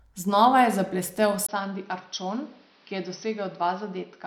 Znova je zablestel Sandi Arčon, ki je dosegel dva zadetka.